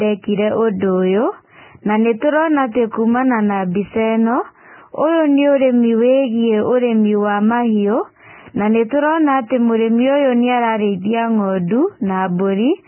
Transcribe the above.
ndekire ũndũ ũyũ, na nĩtũrona atĩ kumana na mbica ĩno, ũyũ nĩ ũrĩmi wĩgiĩ ũrĩmi wa mahiũ, na nĩtũrona atĩ mũrĩmi ũyũ nĩararĩithia ng'ondu, na mbũri,